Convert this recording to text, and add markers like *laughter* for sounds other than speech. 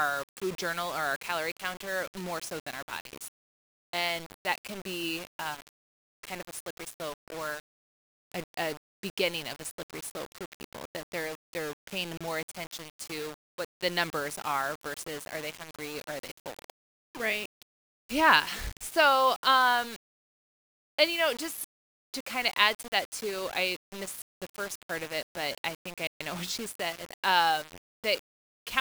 our food journal or our calorie counter more so than our bodies. And that can be um, kind of a slippery slope or a, a beginning of a slippery slope for people that they're they're paying more attention to what the numbers are versus are they hungry or are they full right yeah so um and you know just to kind of add to that too i missed the first part of it but i think i know *laughs* what she said um that